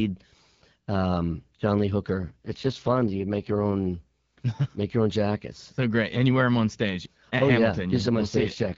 um, John Lee Hooker. It's just fun. You make your own, make your own jackets. So great, and you wear them on stage at oh, Hamilton. Yeah, just yeah. my we'll stage jackets.